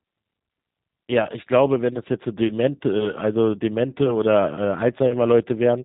ja, ich glaube, wenn es jetzt so demente, äh, also demente oder äh, Alzheimer-Leute wären,